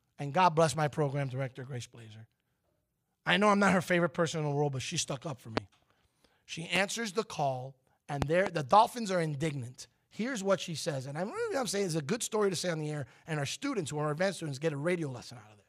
and God bless my program director, Grace Blazer. I know I'm not her favorite person in the world, but she stuck up for me. She answers the call, and there the Dolphins are indignant. Here's what she says, and I'm, I'm saying it's a good story to say on the air, and our students who are advanced students get a radio lesson out of it.